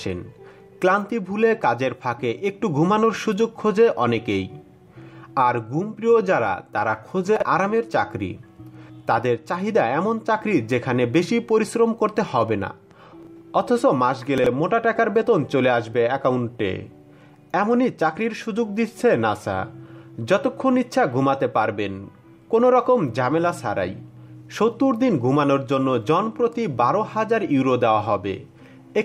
ক্লান্তি ভুলে কাজের ফাঁকে একটু ঘুমানোর সুযোগ খোঁজে অনেকেই আর গুমপ্রিয় যারা তারা খোঁজে আরামের চাকরি তাদের চাহিদা এমন চাকরি যেখানে বেশি পরিশ্রম করতে হবে না অথচ মাস গেলে মোটা টাকার বেতন চলে আসবে অ্যাকাউন্টে এমনই চাকরির সুযোগ দিচ্ছে নাসা যতক্ষণ ইচ্ছা ঘুমাতে পারবেন কোনো রকম ঝামেলা ছাড়াই সত্তর দিন ঘুমানোর জন্য জনপ্রতি বারো হাজার ইউরো দেওয়া হবে